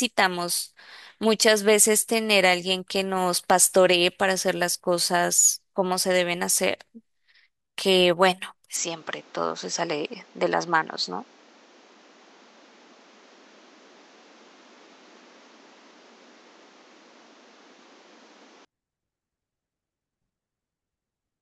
necesitamos muchas veces tener a alguien que nos pastoree para hacer las cosas como se deben hacer que bueno, siempre todo se sale de las manos, ¿no?